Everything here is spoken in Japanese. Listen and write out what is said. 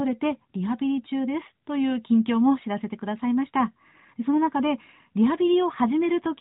取れてリハビリ中ですという近況も知らせてくださいました。その中でリハビリを始めると